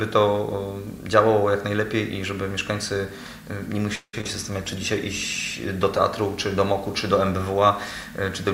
to działało jak najlepiej i żeby mieszkańcy e, nie musieli się zastanawiać, czy dzisiaj iść do teatru, czy do MOKU, czy do MBWA, e, czy do